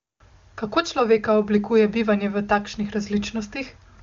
Kako človeka oblikuje bivanje v takšnih različnostih?